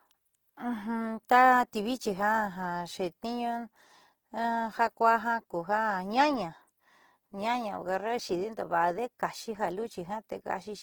taa tiivichi jaxeetniiñu ja kuaa ja ku ja ñaña ñaña horre xi'idindo vaade'e kaaxi ja luchi jiaa tee kaa'xixi